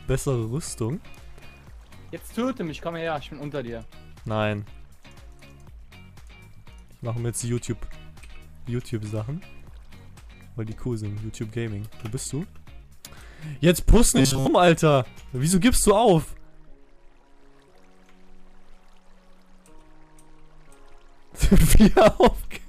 bessere Rüstung. Jetzt töte mich, komm her, ich bin unter dir. Nein. Ich mache mir jetzt YouTube. YouTube-Sachen. Weil die cool sind. YouTube Gaming. Wo bist du? Jetzt puss nicht rum, Alter! Wieso gibst du auf? Bier aufgibt.